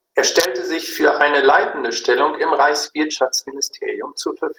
Er stellte sich für eine leitende Stellung im Reichswirtschaftsministerium zur